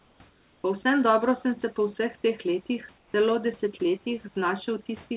Povsem dobro sem se po vseh teh letih, celo desetletjih znašel v tistih